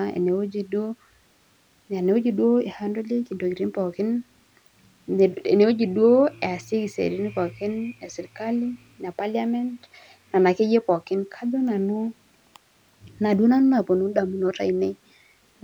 ine easieki isuaritin pooki eserkali nena